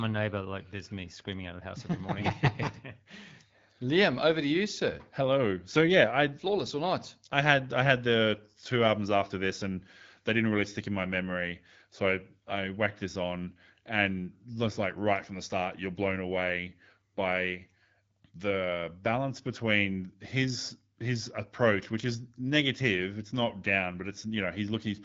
my neighbor, like there's me screaming out of the house every morning. Liam, over to you, sir. Hello. So yeah, I flawless or not? I had I had the two albums after this, and they didn't really stick in my memory. So I, I whacked this on, and looks like right from the start, you're blown away by the balance between his his approach, which is negative, it's not down, but it's you know he's looking, he's